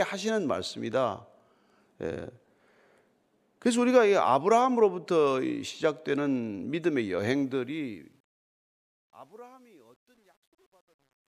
하시는 말씀이다. 예. 그래서 우리가 이 아브라함으로부터 시작되는 믿음의 여행들이 아브라함이 어떤 약속을 받았는지를